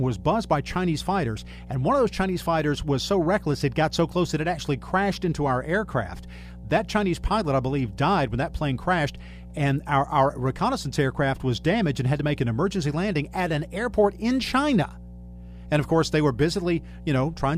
was buzzed by Chinese fighters. And one of those Chinese fighters was so reckless it got so close that it actually crashed into our aircraft. That Chinese pilot, I believe, died when that plane crashed, and our, our reconnaissance aircraft was damaged and had to make an emergency landing at an airport in China. And of course, they were busily, you know, trying